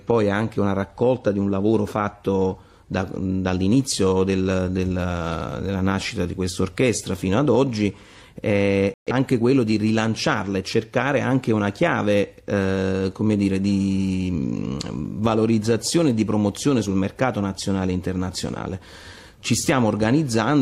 poi anche una raccolta di un lavoro fatto da, dall'inizio del, del, della nascita di questa orchestra fino ad oggi eh, anche quello di rilanciarla e cercare anche una chiave eh, come dire, di mm, valorizzazione e di promozione sul mercato nazionale e internazionale. Ci stiamo